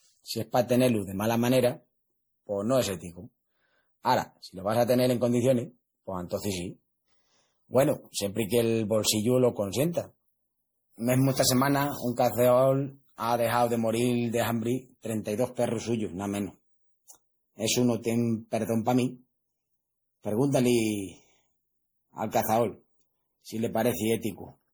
Si es pa tené-lu de mala manera pos no es éticu. Ara, si lo vas a tenel en condicionis pos antocis sí. Güenu, siempri qu'el bolsillu lo consienta. Mesmu esta semana un caçaol á dexau de moril de hambri trenta-i-dos perrus suyus, ná menus. Essu no tien perdón pa mí. Pergunta-li al caçaol si le pareci éticu.